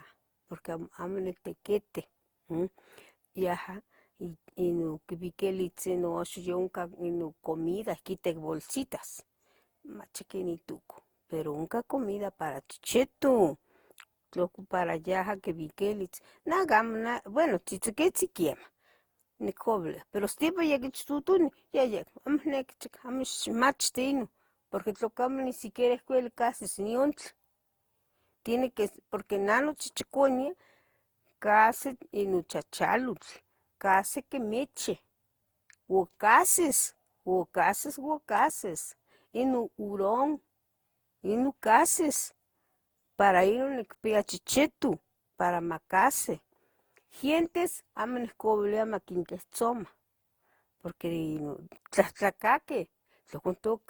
porqui amo amo nitiquitih, mm yaha inon quibiquilitzinoa xiyoca inon comida quitic bolsitas machiquinituco pero ohcan comida para tochetu tlaco para yaha quibiquilits nacamo, bueno tla para tzitzicotzin quemah nicobili pero snimah yoquichtutolu yayecmati nah amo icniqui amo ixmachti inon porque tlacamo nisiquiera cahsis diontle tiene que porque nah nochichicone cahsi nichachalotl, cahsi quimichi, u cahsis u cahsis u cahsis inon urón inon cahsis para inon nicpia chichitu para macahsi Gientes amo niccaualia maquintehtsomah porque inon tlahtlacaqueh tuca